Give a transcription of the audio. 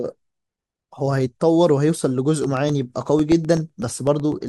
هو هيتطور وهيوصل لجزء معين يبقى قوي جدا بس برضو